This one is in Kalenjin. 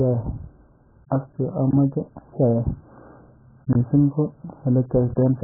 ak che amoche siayai mising' ko ole kiat eng'